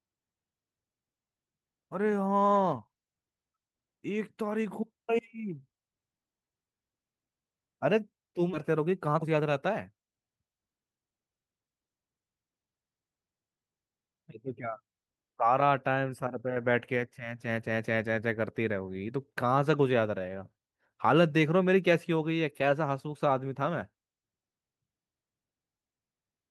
अरे हाँ एक तारीख हो गई अरे तुम करते रहोगे कहाँ कुछ याद रहता है ये तो क्या सारा टाइम सर पे बैठ के चै चै चै चै चै चै करती रहोगी ये तो कहाँ से कुछ याद रहेगा हालत देख रहे हो मेरी कैसी हो गई है कैसा हंसमुख सा आदमी था मैं